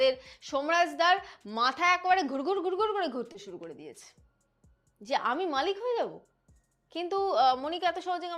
সোমরাজদার মাথা একেবারে ঘুরঘুর ঘুরঘুর করে ঘুরতে শুরু করে দিয়েছে যে আমি মালিক হয়ে যাব কিন্তু মনিকা এত সহজে